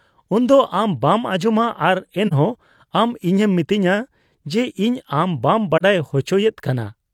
ᱩᱱᱫᱚ ᱟᱢ ᱵᱟᱢ ᱟᱸᱡᱚᱢᱟ ᱟᱨ ᱮᱱᱦᱚᱸ ᱟᱢ ᱤᱧᱮᱢ ᱢᱤᱛᱟᱹᱧᱟ ᱡᱮ ᱤᱧ ᱟᱢ ᱵᱟᱢ ᱵᱟᱰᱟᱭ ᱦᱚᱪᱚᱭᱮᱫ ᱠᱟᱱᱟ